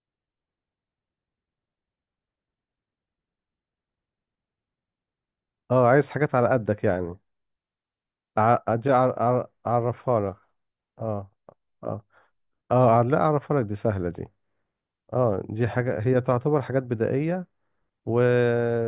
اه عايز حاجات على قدك يعني ع- أجي أع- أع- اعرفها لك اه اه اه لا اعرفها لك دي سهلة دي اه دي حاجة هي تعتبر حاجات بدائية ونعمل